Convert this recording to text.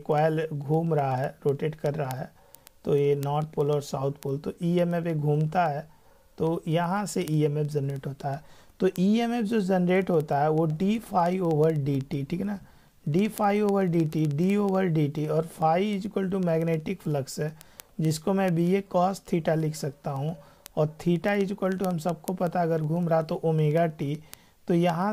coil घूम रहा है रोटेट कर रहा है तो ये नॉर्थ पोल और साउथ पोल तो ई एम एफ घूमता है तो यहाँ से ई एम एफ जनरेट होता है तो ई एम एफ जो जनरेट होता है वो d five over d t ठीक है ना d five over d t d over d t और five is equal to magnetic flux है जिसको मैं बी ए कॉस थीटा लिख सकता हूँ और थीटा इज इक्वल टू हम सबको पता अगर घूम रहा तो ओमेगा टी तो यहाँ